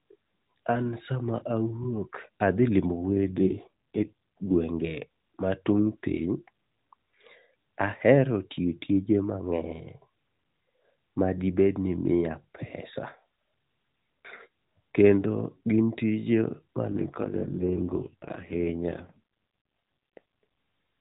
An sama awuok adhi limo wede e gwenge ma tung' piny, ahero tiyo tije mang'eny madibed ni miya pesa. Kendo gin tije manikoda nengo ahinya,